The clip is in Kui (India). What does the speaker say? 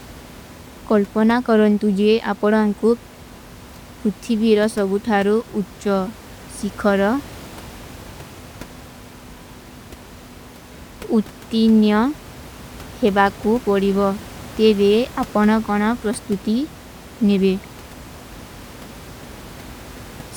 କଲ୍ପନା କରନ ତୁଝେ ଆପଡାନ କୁପ, ରୁଥିଭୀର ସଭୁଥାରୁ ଉଚ୍ଛ ସିଖର ଉତ୍ତିନ୍ଯ ହେଵା କୁପ ବଡୀବଵ। ତେଵେ ଆପନା ଗଣପ୍ରସ୍ତୁତି ନିଵେ।